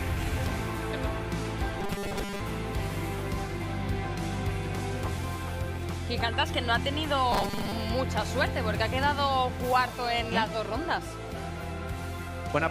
Gigantas que no ha tenido mucha suerte porque ha quedado cuarto en las dos rondas. Buena